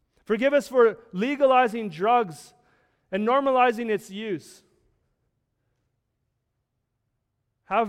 Forgive us for legalizing drugs and normalizing its use. Have